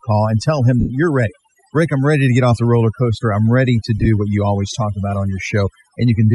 call and tell him you're ready. Rick, I'm ready to get off the roller coaster. I'm ready to do what you always talk about on your show. And you can do